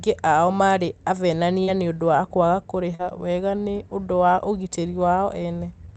ao marĩ 'avenania' nĩ ũndũ wa kwaga kũrĩva wega nĩ ũndũ wa ũgitĩri wao ene.